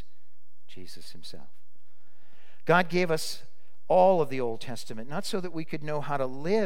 Jesus himself. God gave us all of the Old Testament, not so that we could know how to live,